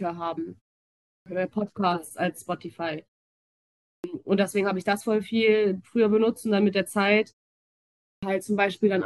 haben und mehr Podcasts als Spotify. und deswegen habe ich das voll viel früher benutzt und dann mit der Zeit, halt zum Beispiel dann